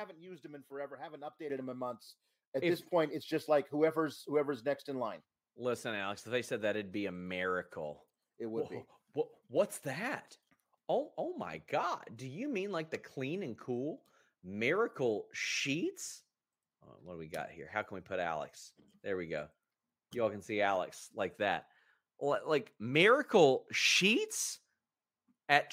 haven't used them in forever, haven't updated them in months. At if, this point, it's just like whoever's whoever's next in line. Listen, Alex, if they said that, it'd be a miracle. It would Whoa, be. What, what's that? Oh, oh my God! Do you mean like the clean and cool miracle sheets? Uh, what do we got here? How can we put Alex? There we go. Y'all can see Alex like that. Like miracle sheets at